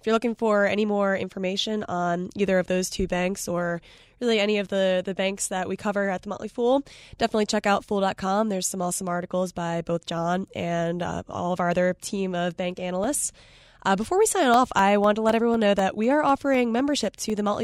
If you're looking for any more information on either of those two banks or really any of the, the banks that we cover at the Motley Fool, definitely check out fool.com. There's some awesome articles by both John and uh, all of our other team of bank analysts. Uh, before we sign off, I want to let everyone know that we are offering membership to the Motley